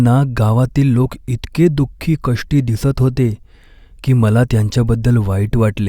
गावातील लोक इतके दुःखी कष्टी दिसत होते की मला त्यांच्याबद्दल वाईट वाटले.